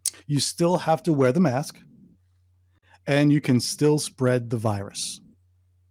you still have to wear the mask and you can still spread the virus.